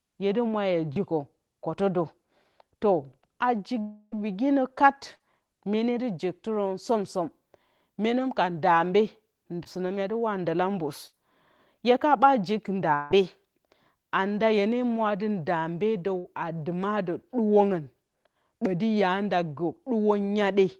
hyedɨ mwaa hye jikǝ kǝtǝdǝ a jik jibiginǝ katmyene dɨ jektɨrǝn somsom mye nǝ ka mdambe sɨnǝ myadɨ waatɨ ndɨla mbus hye kaba jik ndambe hyeka dɨ mo ndambedǝw a dɨ madǝ ɗuwǝngɨn ɓoti hye nda gǝ ɗuwǝ